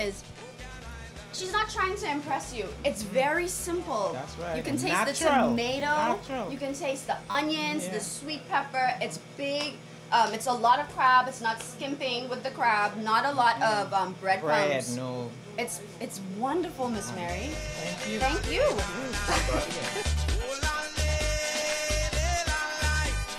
is she's not trying to impress you. It's very simple. That's right. You can taste Natural. the tomato. Natural. You can taste the onions, yeah. the sweet pepper. It's big. Um, it's a lot of crab. It's not skimping with the crab. Not a lot of um, crumbs. Bread, no. It's it's wonderful, Miss Mary. Thank you. Thank you. Thank you.